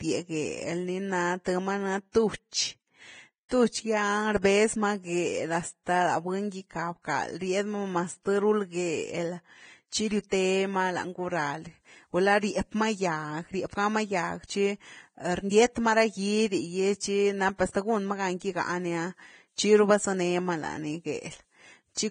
rdye gel ni na th ma tuch, tuch gy ah rbez ma gel hasta la buny gicka bcald, ried ma mas dh rul gel tchi rywte ma lany guraly, gulá riep ma gyag, riep gama gyag tchi rndiet ma ra gidy gy tchi nap hasta gun ma gan gigá ni’a tchi ru bazanema lani gel, tchi